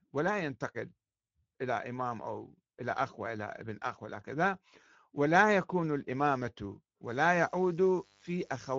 ولا ينتقل إلى إمام أو إلى أخ وإلى ابن أخ ولا كذا ولا يكون الإمامة ولا يعود في